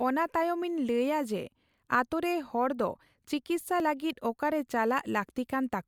ᱚᱱᱟᱛᱟᱭᱚᱢᱤᱧ ᱞᱟᱹᱭᱟ ᱡᱮᱹ ᱟᱛᱳᱨᱮ ᱦᱚᱲᱫᱚ ᱪᱤᱠᱤᱛᱥᱟ ᱞᱟᱹᱜᱤᱫ ᱚᱠᱟᱨᱮ ᱪᱟᱞᱟᱜ ᱞᱟᱹᱠᱛᱤᱠᱟᱱ